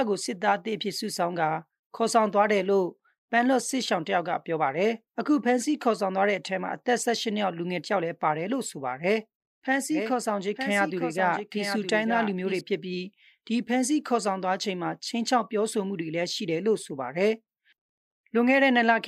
ာက်ကိုစစ်သားတေးဖြစ်စုဆောင်ကခေါ်ဆောင်သွားတယ်လို့ပန်လွတ်စစ်ရှောင်တယောက်ကပြောပါတယ်အခုဖန်စီခေါ်ဆောင်သွားတဲ့အထက်မှာအသက်၁၈နှစ်ယောက်လူငယ်တယောက်လည်းပါတယ်လို့ဆိုပါတယ်ဖန်စီခေါ်ဆောင်ခြင်းခံရသူတွေကလီစုတိုင်းသားလူမျိုးတွေဖြစ်ပြီးဒီဖန်စီခေါ်ဆောင်သွားချိန်မှာချင်းချောက်ပြောဆိုမှုတွေလည်းရှိတယ်လို့ဆိုပါတယ်လွန်ခဲ့တဲ့နှစ်လခ